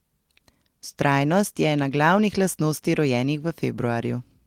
Vztrajnost je ena glavnih lastnosti rojenih v februarju.